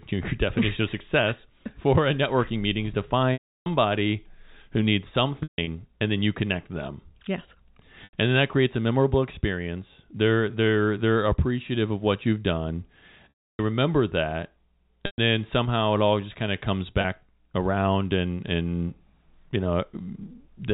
your definition of success for a networking meeting is to find somebody who need something, and then you connect them. Yes. And then that creates a memorable experience. They're they're they're appreciative of what you've done, remember that. then somehow it all just kind of comes back around, and and you know